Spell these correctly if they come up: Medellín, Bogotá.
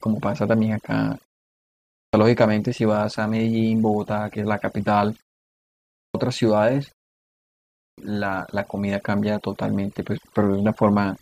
como pasa también acá Lógicamente, si vas a Medellín, Bogotá, que es la capital, o otras ciudades, la, la comida cambia totalmente, pues, pero de una forma